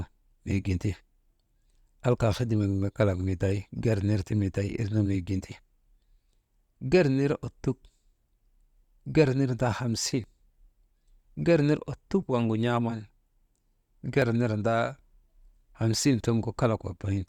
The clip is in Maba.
mii gindi, alka hedimek ŋalak miday gernir miday irnu mii gindi, ger nir ottuk, ger nirndaa hamsin gernir ottuk waŋgu n̰aaman ger nirndaa hamsin tiŋgu kalak wabayinte,